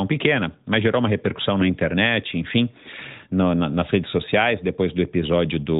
pequena, mas gerou uma repercussão na internet, enfim, no, na, nas redes sociais, depois do episódio